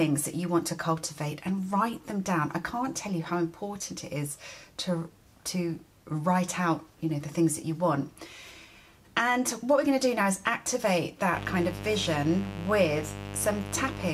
that you want to cultivate and write them down. I can't tell you how important it is to to write out, you know, the things that you want. And what we're going to do now is activate that kind of vision with some tapping